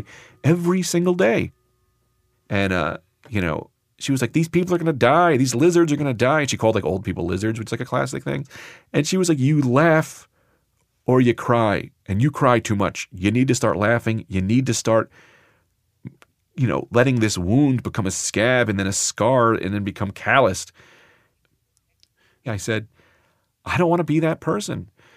every single day. And, uh, you know, she was like, these people are going to die. These lizards are going to die. And she called like old people lizards, which is like a classic thing. And she was like, you laugh or you cry and you cry too much. You need to start laughing. You need to start, you know, letting this wound become a scab and then a scar and then become calloused. I said, I don't want to be that person.